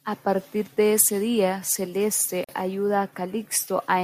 A partir de ese día, Celeste ayuda a Calixto a